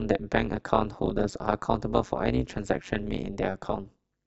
that bank account holders are accountable for any transaction made in their account